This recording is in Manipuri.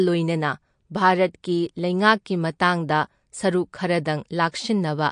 ꯂꯣꯏꯅꯅ ꯚꯥꯔꯠꯀꯤ ꯂꯩꯉꯥꯛꯀꯤ ꯃꯇꯥꯡꯗ ꯁꯔꯨꯛ ꯈꯔꯗꯪ ꯂꯥꯛꯁꯤꯟꯅꯕ